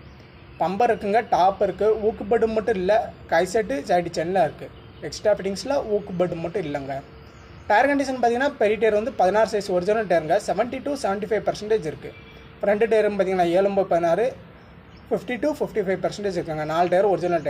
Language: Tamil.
பம்பர் இருக்குங்க டாப் இருக்குது ஊக்குப்படும் மட்டும் இல்லை கை செட்டு சைடு சென்னில் இருக்குது எக்ஸ்ட்ரா ஃபிட்டிங்ஸில் ஊக்கு பட்டு மட்டும் இல்லைங்க டயர் கண்டிஷன் பார்த்தீங்கன்னா பெரிய டயர் வந்து பதினாறு சைஸ் ஒரிஜினல் டயருங்க seventy to seventy five percentage இருக்குது ஃப்ரண்ட் டயரும் பார்த்தீங்கன்னா ஏழம்பது பதினாறு fifty to fifty five percentage இருக்குங்க நாலு டயர் ஒரிஜினல்